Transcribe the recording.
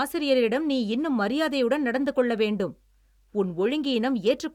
ஆசிரியரிடம் நீ இன்னும் மரியாதையுடன் நடந்து கொள்ள வேண்டும். உன் ஒழுங்கீனம் ஏற்றுக்கொள்ள